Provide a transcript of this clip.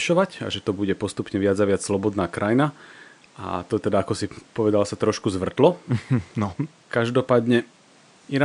zlepšovať a že to bude postupne viac a viac slobodná krajina. A to teda, ako si povedal, sa trošku zvrtlo. No. Každopádne Irán